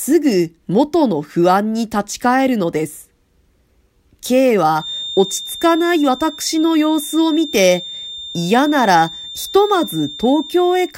すぐ元の不安に立ち返るのです。K は落ち着かない私の様子を見て、嫌ならひとまず東京へ